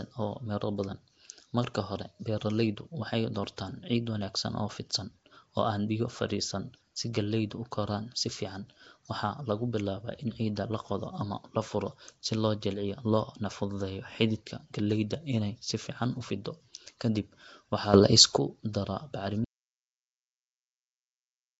oo miro badan. Marka hore, beeralaydu waxay doortaan ciid wanaagsan oo fidsan, oo aan biyo fadhiisin si galleydu u koraan si fiican. Waxaa lagu bilaabaa in ciidda la qodo ama la furo si loo jilciyo loona fududeeyo xididka galleyda inay si fiican u fiddo. Kadib waxaa la isku daraa bacriminta